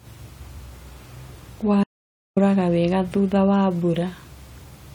Waru cikũraga wega thutha wa mbura.